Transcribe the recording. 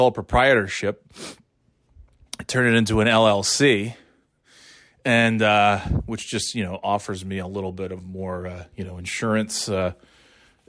proprietorship, turn it into an LLC, and uh, which just you know offers me a little bit of more uh, you know insurance, uh,